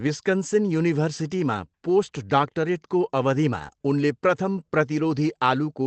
Wisconsin युनिभर्सिटीमा post डाक्टरेटको अवधिमा उनले प्रथम प्रतिरोधी आलुको